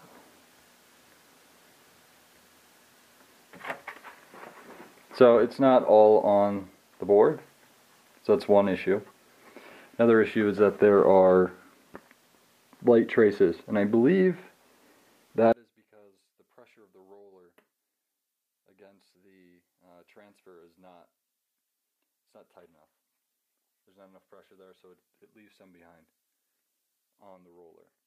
So it's not all on the board. So that's one issue. Another issue is that there are light traces. And I believe that is because the pressure of the roller against the uh, transfer is not, it's not tight enough. There's not enough pressure there, so it, it leaves some behind on the roller.